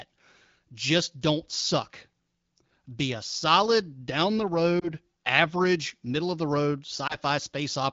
Just don't suck. Be a solid, down the road, average, middle of the road sci fi space opera